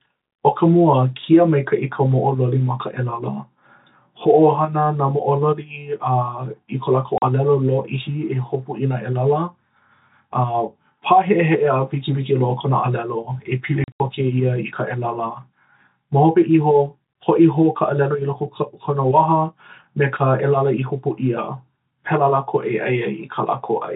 ʻO ka mua kia maikaʻi ka moʻo loli ma ka ʻelala. Hoʻohana nā moʻo loli uh i ko lākou alelo lōʻihi e hopu i nā ʻelala. uh Pāheʻeheʻe a wikiwiki loa kona alelo, a pili koke ia i ka ʻelala. Ma hope iho, hoʻi hou ka alelo i loko o kona waha me ka ʻelala i hopu ʻia. Pēlā lākou e ʻai ai i kā lākou ʻai.